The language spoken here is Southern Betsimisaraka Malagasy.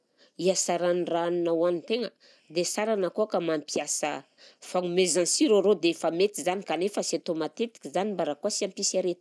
ny hasaran'ny raha hohanin-tegna dia sara na koa ka mampiasa fanomezan-siro arô dia efa mety izany kanefa sy atao matetika zany mba raha koa sy hampisy aretina